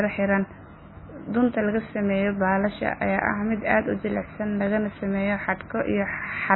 xiran. Dunta laga sameeyo baalasha ayaa ah mid aad u jilicsan lagana sameeyo xadhko iyo